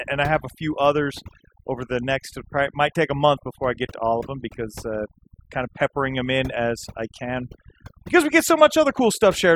and I have a few others over the next. Uh, might take a month before I get to all of them because uh, kind of peppering them in as I can, because we get so much other cool stuff shared